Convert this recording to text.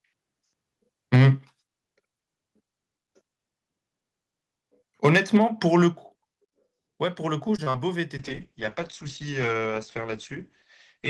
Hmm. Honnêtement, pour le coup, ouais, pour le coup, j'ai un beau VTT. Il n'y a pas de souci, euh, à se faire là-dessus.